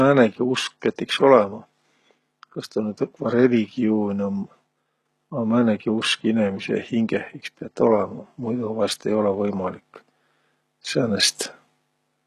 määnegi usk piät iks olõma. Kas tä no õkva religiuun um, a määnegi usk inemise hingeh iks piät olõma. Muido vaest ei olõ võimalik säänest